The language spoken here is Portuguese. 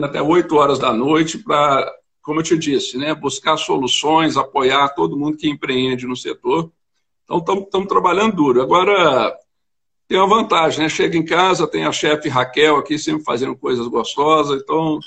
até oito horas da noite para, como eu te disse, né, buscar soluções, apoiar todo mundo que empreende no setor. Então, estamos trabalhando duro. Agora, tem uma vantagem, né? Chega em casa, tem a chefe Raquel aqui sempre fazendo coisas gostosas, então